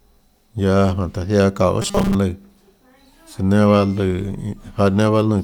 guiaâ jánhå taã ziaã çaúå guiohà tsouã mønâ lùã søã nénâ bahâ lùã jáhã nénâ baâ lùnã